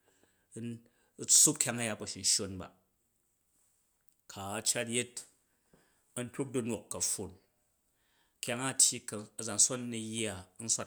n, u̱ towup kyang a̱ya ba̱shunshon ba, ku a cat yet a̱ntyok dunok ka̱pffun kyang a̱ tyyi kan a̱zamson nu yya u̱